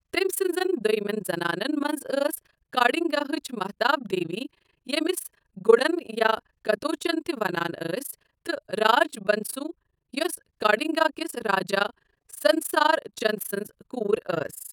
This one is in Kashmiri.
تٔمۍ سٕنٛزن دوٚیمین زنانن منز ٲس کانگڈاہچہِ محتاب دیوی ییٚمِس گڈن یا کتوچن تہ و نان ٲسۍ تہٕ راج بنسو یوسہٕ کانگڈا کِس راجا سنسار چند سٕنز کوٗر ٲس